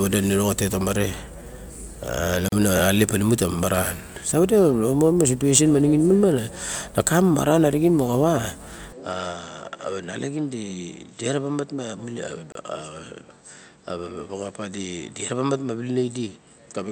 wade a niro xa tetomare. Lamun a alelep ta nimu ta ba maran. Tawade a situasen mo nigninlokamamaran. A nalaxin di eraba omat ma vilen aidi lamun a